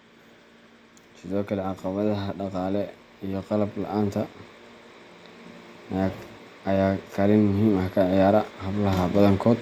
Sidoo kale, caqabadaha dhaqaale iyo qalab la’aanta ayaa kaalin muhiim ah ka ciyaara. Hablaha badankood